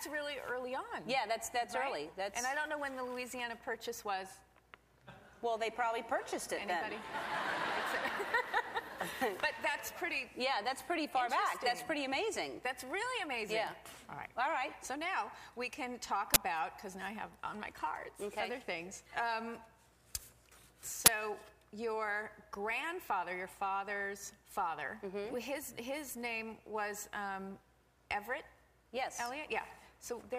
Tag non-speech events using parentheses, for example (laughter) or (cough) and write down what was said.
really early on. Yeah, that's that's right? early. That's and I don't know when the Louisiana Purchase was. Well, they probably purchased it Anybody? then. (laughs) but that's pretty. Yeah, that's pretty far back. That's pretty amazing. That's really amazing. Yeah. All right. All right. So now we can talk about because now I have on my cards okay. other things. Um, so your grandfather, your father's father, mm-hmm. his his name was um, Everett. Yes. Elliot. Yeah. So there